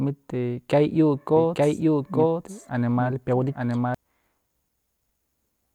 myd je'e kyay iuk kot's myd animal pyawëdytyë.